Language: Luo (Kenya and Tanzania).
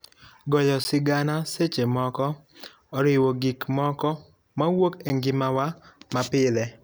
Goyo sigana seche moko oriwo gik moko mawuok e ngimawa mapile.